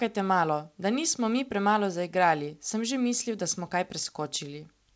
'Čakajte malo, da nismo mi premalo zaigrali, sem že mislil, da smo kaj preskočili.